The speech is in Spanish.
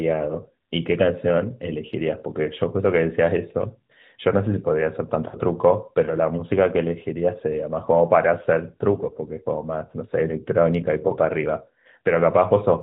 dragueado y qué canción elegirías, porque yo justo que decías eso, yo no sé si podría hacer tanto truco, pero la música que elegirías sería más como para hacer trucos, porque es como más, no sé, electrónica y pop arriba, pero capaz vos sos